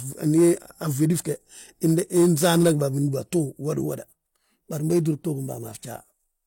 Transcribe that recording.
ndi a fwédi ge, insaantini bà bindúbatu, uwodu uwoda; Bari ii ttur ftuugim bàa ma a fjaa,